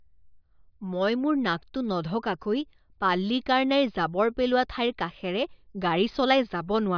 মই মোৰ নাকটো নঢকাকৈ পাল্লিকাৰনাইৰ জাবৰ পেলোৱা ঠাইৰ কাষেৰে গাড়ী চলাই যাব